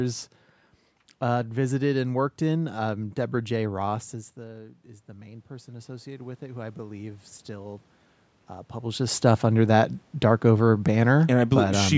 uh, visited and worked in. Um, Deborah J. Ross is the is the main person associated with it, who I believe still uh, publishes stuff under that Darkover banner. And I believe but, um, she